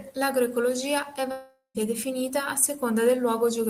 l'agroecologia è definita a seconda del luogo